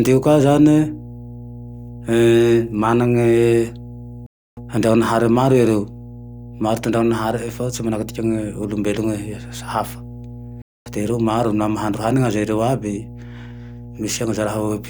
Inde io ko zane, manane ndranahary maro ereo, maro ty andriananaharine, fa ts manahaky tika olombelone eo sa hafa, te ereo maro na mahandro haniny aza ereo aby misy izao raha